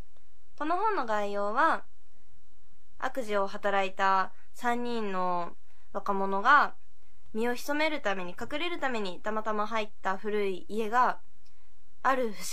この本の概要は、悪事を働いた3人の若者が身を潜めるために隠れるためにたまたま入った古い家がある不